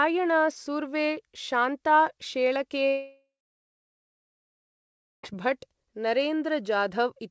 Surve, Shanta Shelke, Bhat, Narendra Jadhav